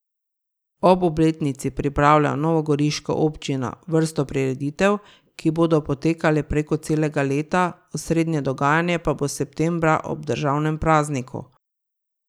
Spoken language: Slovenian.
Ob obletnici pripravlja novogoriška občina vrsto prireditev, ki bodo potekale preko celega leta, osrednje dogajanje pa bo septembra ob državnem prazniku.